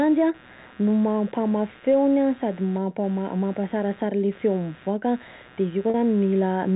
ananjy a, no mampa mafy feony an, sady mampa- mampasarasara le feony mivoaka de izy io koa zany mila,